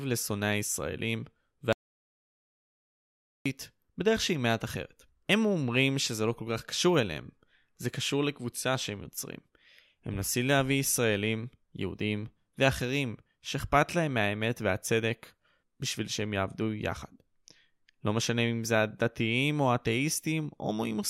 לשונאי הישראלים החברתית בדרך שהיא מעט אחרת. הם אומרים שזה לא כל כך קשור אליהם, זה קשור לקבוצה שהם יוצרים. הם מנסים להביא ישראלים, יהודים ואחרים שאכפת להם מהאמת והצדק בשביל שהם יעבדו יחד. לא משנה אם זה הדתיים או האתאיסטים, הומואים או